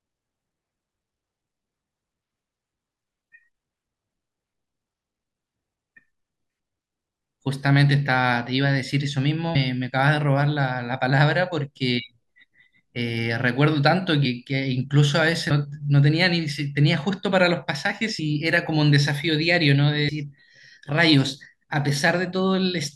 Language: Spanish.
Justamente está, te iba a decir eso mismo, me, me acabas de robar la, la palabra porque eh, recuerdo tanto que, que incluso a veces no, no tenía ni, si- tenía justo para los pasajes y era como un desafío diario, ¿no? De decir, rayos, a pesar de todo el estrés